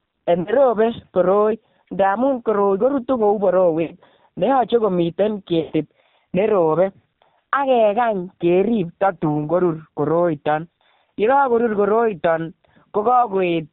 amu rotu kou borowet akekany kototun ko kerib